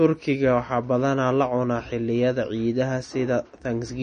Turkiga waxaa badanaa la cunaa xilliyada ciidaha sida